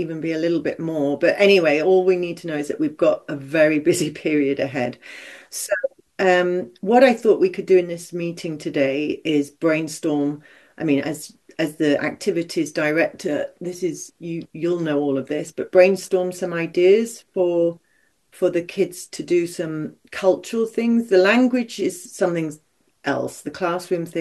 even be a little bit more. But anyway, all we need to know is that we've got a very busy period ahead. So, um, what I thought we could do in this meeting today is brainstorm. I mean, as as the activities director, this is you you'll know all of this, but brainstorm some ideas for for the kids to do some cultural things. The language is something else. The classroom thing,